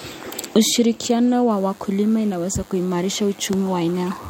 Ushirikiano wa wakulima unaweza kuimarisha uchumi wa eneo.